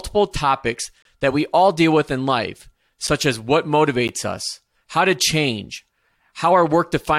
topics that we all deal with in life, such as what motivates us, how to change, how our work defines